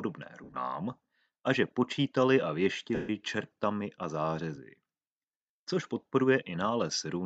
podobné runám a že počítali a věštili čertami a zářezy. Což podporuje i nález run